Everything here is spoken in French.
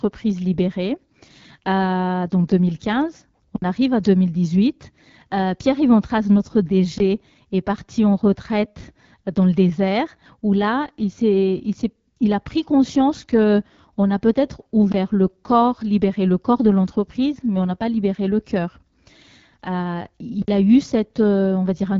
l'entreprise libérée, donc 2015, on arrive à 2018. pierre yvon trace notre DG, est parti en retraite euh, dans le désert, où là, il, a pris conscience que on a peut-être ouvert le corps, libéré le corps de l'entreprise, mais on n'a pas libéré le cœur. Euh, il a eu cette, euh, on va dire,